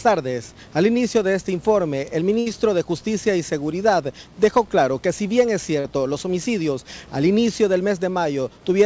tardes. Al inicio de este informe, el ministro de Justicia y Seguridad dejó claro que si bien es cierto, los homicidios al inicio del mes de mayo tuvieron